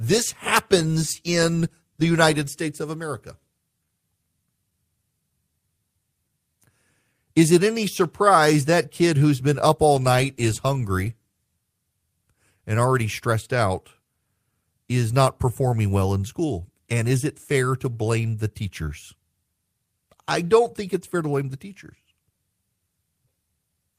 this happens in the United States of America. Is it any surprise that kid who's been up all night is hungry and already stressed out is not performing well in school? And is it fair to blame the teachers? I don't think it's fair to blame the teachers.